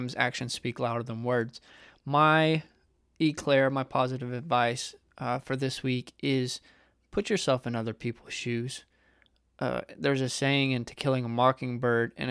actions speak louder than words. My eclair, my positive advice uh, for this week is put yourself in other people's shoes. Uh, there's a saying into Killing a Mockingbird, and